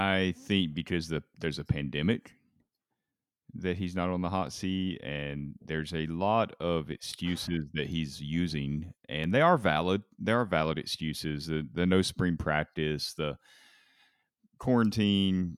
I think because the, there's a pandemic that he's not on the hot seat, and there's a lot of excuses that he's using, and they are valid. There are valid excuses. The, the no spring practice, the quarantine